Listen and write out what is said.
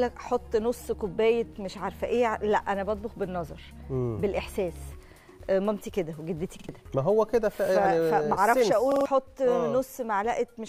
لك حط نص كوبايه مش عارفه ايه لا انا بطبخ بالنظر مم. بالاحساس آه، مامتي كده وجدتي كده ما هو كده ف... يعني فمعرفش اقول حط آه. نص معلقه مش